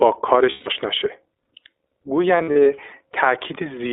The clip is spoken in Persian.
با کارش آشنا شه. گوینده تاکید زیادی